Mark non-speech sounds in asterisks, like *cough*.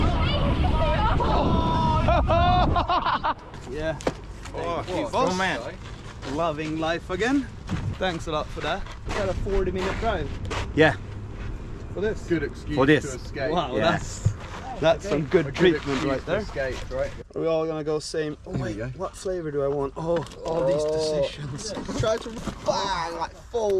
*laughs* yeah. Oh, Oh, man. Loving life again. Thanks a lot for that. got a 40 minute drive. Yeah. For this. Good excuse for this. to escape. Wow, that's that's some good treatment right there. Escape, right? Are we all gonna go same? Oh wait, what flavour do I want? Oh, all oh. these decisions. *laughs* Try to bang like full.